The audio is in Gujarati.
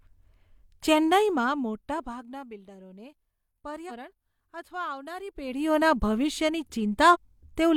ચેન્નાઈમાં મોટાભાગના બિલ્ડરોને પર્યાવરણ અથવા આવનારી પેઢીઓના ભવિષ્યની ચિંતા તેવું